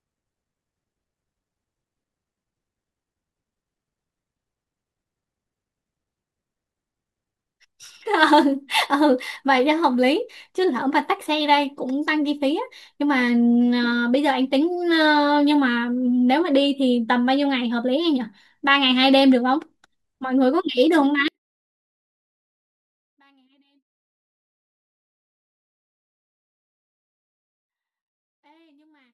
ừ, ừ vậy cho hợp lý chứ lỡ mà tắc xe đây cũng tăng chi phí á nhưng mà ờ, bây giờ anh tính ờ, nhưng mà nếu mà đi thì tầm bao nhiêu ngày hợp lý anh nhỉ ba ngày hai đêm được không mọi người có nghĩ được không ta ba ngày hai đêm Ê nhưng mà